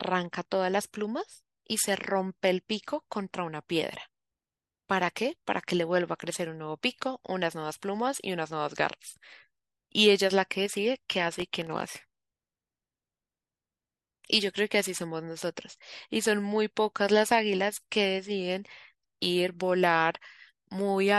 arranca todas las plumas y se rompe el pico contra una piedra. ¿Para qué? Para que le vuelva a crecer un nuevo pico, unas nuevas plumas y unas nuevas garras. Y ella es la que decide qué hace y qué no hace. Y yo creo que así somos nosotros. Y son muy pocas las águilas que deciden ir, volar muy